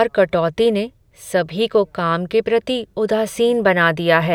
कटौती ने सभी को काम के प्रति उदासीन बना दिया